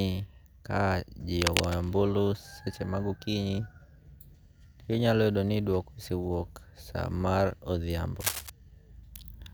ka ji ogoyo ombulu e seche mag okinyi tinyualo yudoni dwoko osewuok samar odhiambo.